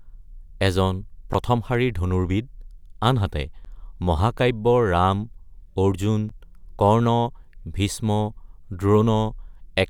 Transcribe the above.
ধনুখনৰ স'তে বিজয়ী আছিল, আনহাতে মহাকাব্যৰ ৰাম, অৰ্জুন, কৰ্ণ, ভীষ্ম, দ্ৰোণ,